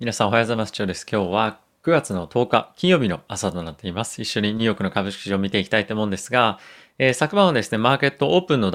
皆さんおはようございます。チョです。今日は9月の10日金曜日の朝となっています。一緒にニューヨークの株式市場を見ていきたいと思うんですが、えー、昨晩はですね、マーケットオープンの